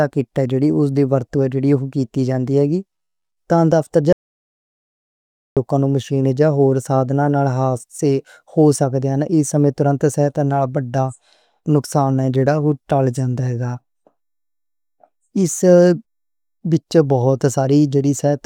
تیار رہندا اے تے فوری کاروائی کردی ہوندی۔ تان دفتر یا لوکاں نوں مشین یا سازاں نال حادثے ہو جاندے۔ ایہ سماں فوری صحت نال نقصان گھٹاؤندا تے جان نوں بچا کے